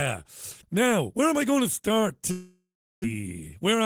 Now, where am I going to start today? Where